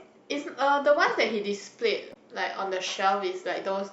is a the one that he displayed like on the shelf is like those